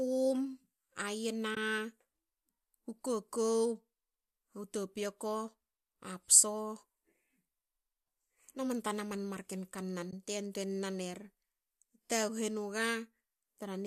pum. a yana. u kokou. u topioko. a pso na man tana marken kannan. A pso na man tana man marken kannan te yantuei nan eri. taguhu enuga tra